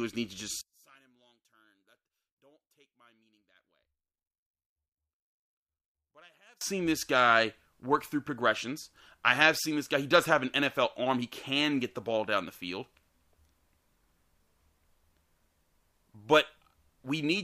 need to just sign him long term. That don't take my meaning that way. But I have seen this guy work through progressions. I have seen this guy. He does have an NFL arm. He can get the ball down the field. But we need